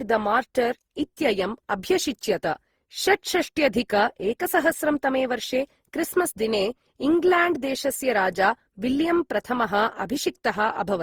The Martyr इत्ययम् अभ्यषिच्यत, षट्षष्ट्यधिक एकसहस्रं तमे वर्षे क्रिस्मस् दिने इङ्ग्ल्याण्ड् देशस्य राजा विलियम् प्रथमः अभिषिक्तः अभवत्।